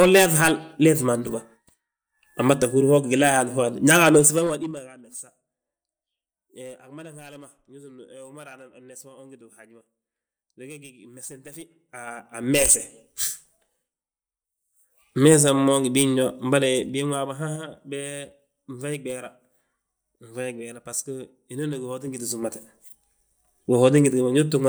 unleef hal leefi ma andúba, ambata húr, ho gilla yaati fo nda yaati nda aga amegsa yis ma aga amegesa. We gimmadan Haala ma ndu wi nsúm wi ma raa nan nesba ungiti wi haji ma. Me we gí mmegsinte fi, a meese, meesen yo ngi biin yo, mboli biin waabo haan haan, be nayi gbeera, nfayi gbeera basgo, hinooni ginhotin giti súmmate. Gihotin giti ndu utuugnale,